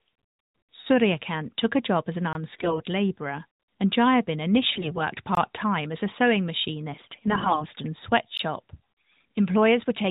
Suryakant took a job as an unskilled labourer, and Jayaben initially worked part time as a sewing machinist in a Harlesden sweatshop. Employers were